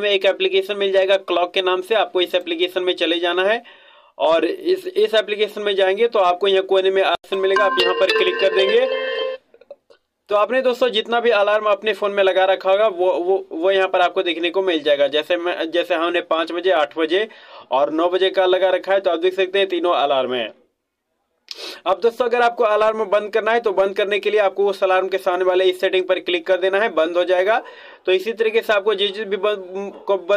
में एक एप्लीकेशन मिल जाएगा क्लॉक के नाम से आपको इस एप्लीकेशन में चले जाना है और इस इस एप्लीकेशन में जाएंगे तो आपको यहाँ कोने में ऑप्शन मिलेगा आप यहाँ पर क्लिक कर देंगे तो आपने दोस्तों जितना भी अलार्म अपने फ़ोन में लगा रखा होगा वो वो वो यहाँ पर आपको देखने को मिल जाएगा जैसे मैं जैसे हमने पाँच बजे आठ बजे और नौ बजे का लगा रखा है तो आप देख सकते हैं तीनों अलार्म है अब दोस्तों अगर आपको अलार्म बंद करना है तो बंद करने के लिए आपको उस अलार्म के सामने वाले इस सेटिंग पर क्लिक कर देना है बंद हो जाएगा तो इसी तरीके से आपको जिस जिस भी बंद को